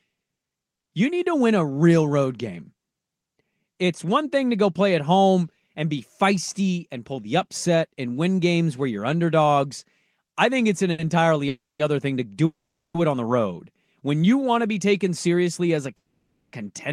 You need to win a real road game. It's one thing to go play at home and be feisty and pull the upset and win games where you're underdogs. I think it's an entirely other thing to do it on the road. When you want to be taken seriously as a contender,